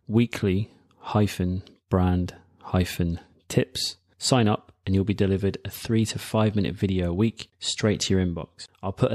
weekly hyphen brand Hyphen tips. Sign up and you'll be delivered a three to five minute video a week straight to your inbox. I'll put a